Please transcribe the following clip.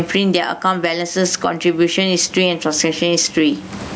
print their account balances contribution history and transaction history